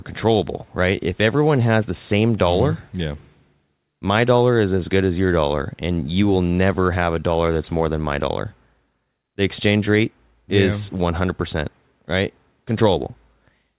controllable, right? If everyone has the same dollar, mm-hmm. yeah, my dollar is as good as your dollar, and you will never have a dollar that's more than my dollar. The exchange rate is one hundred percent, right? Controllable.